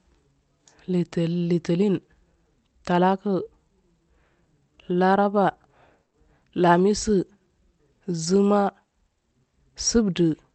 Littinin talatu laraba lamisu zimaa subbdu